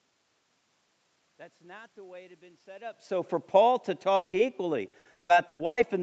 That's not the way it had been set up. So for Paul to talk equally about the wife and